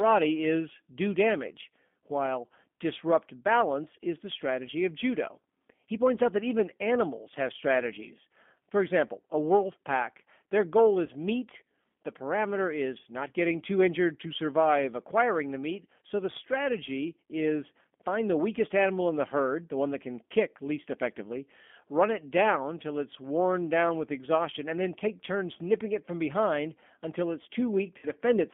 karate is do damage, while disrupt balance is the strategy of judo. He points out that even animals have strategies. For example, a wolf pack, their goal is meat. The parameter is not getting too injured to survive acquiring the meat. So the strategy is find the weakest animal in the herd, the one that can kick least effectively, run it down till it's worn down with exhaustion, and then take turns nipping it from behind until it's too weak to defend